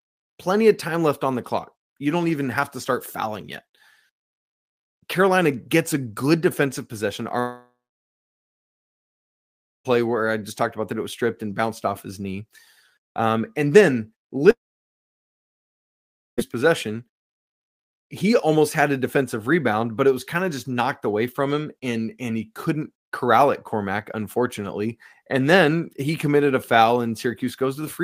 Plenty of time left on the clock. You don't even have to start fouling yet. Carolina gets a good defensive possession. Armando play where I just talked about that it was stripped and bounced off his knee. Um, and then, literally, possession, he almost had a defensive rebound, but it was kind of just knocked away from him, and and he couldn't corral at Cormac, unfortunately. And then he committed a foul, and Syracuse goes to the free